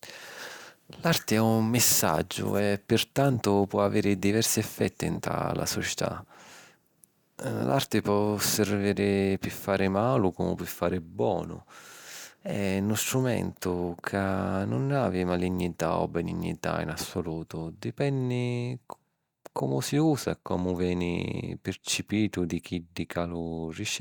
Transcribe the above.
L’arti è un missaggiu e pirtantu po aviri diversi effetti nta la sucità. L’arti po sirviri pi fari malu comu pi fari bonu… è nu strumentu ca nun havi malignità o benignità in assolutu, dipenni comu si usa e comu veni pirciputu di chiddi ca lu